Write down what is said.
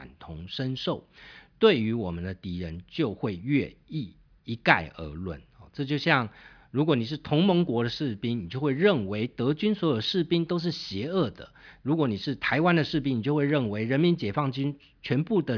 同身受，对于我们的敌人就会越一一概而论哦。这就像……”如果你是同盟国的士兵，你就会认为德军所有士兵都是邪恶的；如果你是台湾的士兵，你就会认为人民解放军全部的